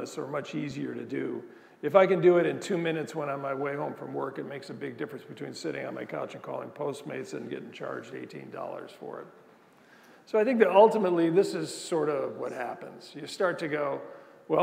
or much easier to do. If I can do it in two minutes when I'm on my way home from work, it makes a big difference between sitting on my couch and calling Postmates and getting charged $18 for it. So I think that ultimately this is sort of what happens. You start to go, well,